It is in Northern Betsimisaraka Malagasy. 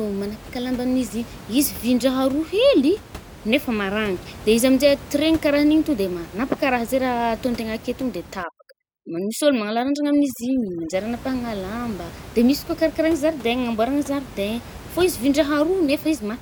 manàpka lamba amin’izy i, izy vin-draha ro hely nefa maragnitry, de izy aminje edy tiregny karahan’igny de manàpaka karaha zay raha tôantegna ake to de tapaka. Man-Misy ôlo manàla randragna amin’izîgny manjary anapahagna lamba. De misy koà karakarahagny zaridegny, amboàragna zardin. Fô izy vin-drahà ro nefa izy